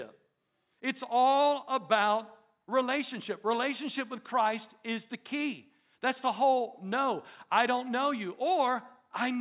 It's all about relationship. Relationship with Christ is the key. That's the whole no, I don't know you, or I